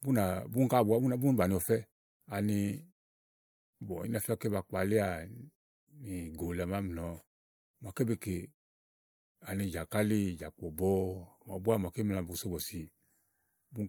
bú nà búni ká búni bani ɔfɛ̀ ani, íná fía ígbɔké ba kpalíà ìgò lèe à màáa mì nɔɔ̀. mò màaké be kè ani jàkálì, jàkpɔ̀ bɔ búá màaké mla bo so bɔ̀sì búni